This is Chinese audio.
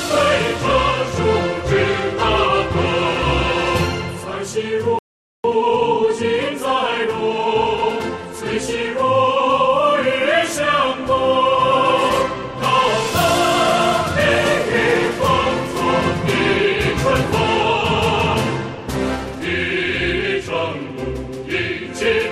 梅折树枝，大哥。才气如金在炉，才气如玉相磨。高歌，碧玉方寸迎春风。一成功，一进